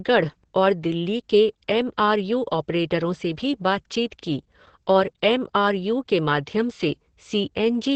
रायगढ़ और दिल्ली के M R U ऑपरेट़रों से भी बातचीत की और एम आर यू के माध्यम से सी एन जी